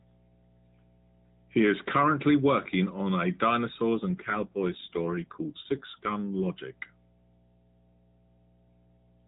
He is currently working on a dinosaurs and cowboys story called "Sixgun Logic".